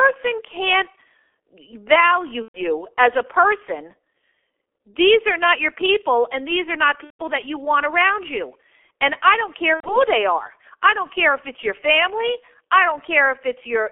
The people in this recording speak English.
person can't value you as a person, these are not your people, and these are not people that you want around you. And I don't care they are. I don't care if it's your family. I don't care if it's your